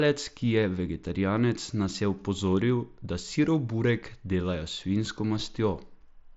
ki je vegetarijanec, nas je opozoril, da sirov burek delajo s svinjsko mastjo.